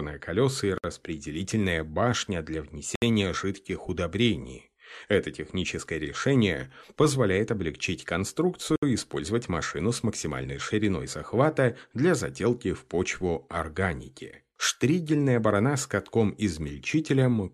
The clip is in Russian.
колеса и распределительная башня для внесения жидких удобрений. Это техническое решение позволяет облегчить конструкцию и использовать машину с максимальной шириной захвата для заделки в почву органики. Штригельная барана с катком-измельчителем